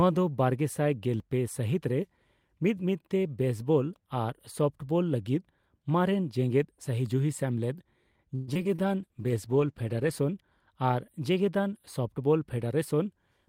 ᱫᱚ ᱵᱟᱨᱜᱮᱥᱟᱭ ᱜᱮᱞᱯᱮ ᱥᱟᱹᱦᱤᱛ ᱨᱮ ᱢᱤᱫᱢᱤᱫᱛᱮ ᱵᱮᱥᱵᱚᱞ ᱟᱨ ᱥᱚᱯᱷᱴᱵᱚᱞ ᱞᱟᱹᱜᱤᱛ ᱢᱟᱨᱮᱱ ᱡᱮᱜᱮᱫ ᱥᱟᱹᱦᱤᱡᱩᱦᱤ ᱥᱮᱢᱞᱮᱫ, ᱡᱮᱜᱮᱫᱟᱱ ᱵᱮᱥᱵᱚᱞ ᱯᱷᱮᱰᱟᱨᱮᱥᱚᱱ ᱟᱨ ᱡᱮᱜᱮᱫᱟᱱ ᱥᱚᱯᱷᱴᱵᱚᱞ ᱯᱷᱮᱰᱟᱨᱮᱥᱚᱱ